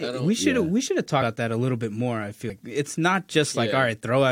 Eh, we should have. Yeah. We should have talked about that a little bit more. I feel like it's not just like yeah. all right, throw out